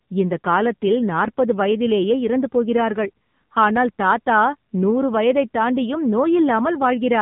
இந்த காலத்தில் நாற்பது வயதிலேயே இறந்து போகிறார்கள் ஆனால் தாத்தா நூறு வயதை தாண்டியும் நோயில்லாமல் வாழ்கிறார்